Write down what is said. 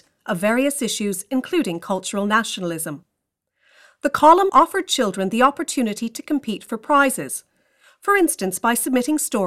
of various issues, including cultural nationalism. The column offered children the opportunity to compete for prizes, for instance, by submitting stories